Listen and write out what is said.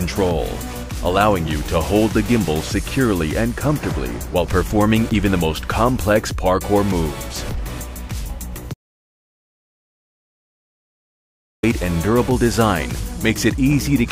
control, allowing you to hold the gimbal securely and comfortably while performing even the most complex parkour moves. lightweight and durable design makes it easy to